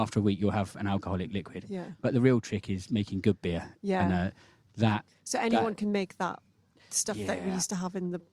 after a week you'll have an alcoholic liquid. Yeah. But the real trick is making good beer. Yeah. And, uh, that. So anyone that, can make that stuff yeah. that we used to have in the,